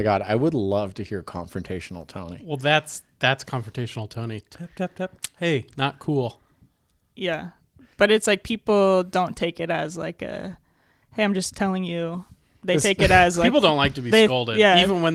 god, I would love to hear confrontational Tony. Well, that's that's confrontational Tony. Tap tap tap. Hey, not cool. Yeah. But it's like people don't take it as like a hey, I'm just telling you. They this, take it as like people don't like to be they, scolded yeah. even when